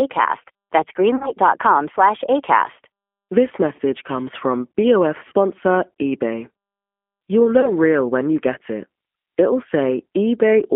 ACAST. That's greenlight.com slash ACAST. This message comes from BOF sponsor eBay. You'll know real when you get it. It'll say eBay